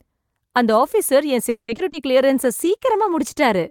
அந்த ஆபீசெர், என் security clearance சீக்கிரமா முடிச்சிட்டாரு.